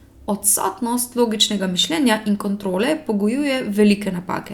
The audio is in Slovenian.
Odsotnost logičnega mišljenja in kontrole pogojuje velike napake.